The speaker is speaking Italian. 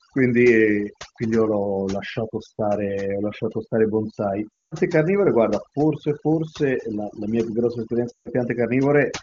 Quindi, quindi io l'ho lasciato stare, ho lasciato stare i bonsai. Piante carnivore, guarda, forse, forse la, la mia più grossa esperienza le piante carnivore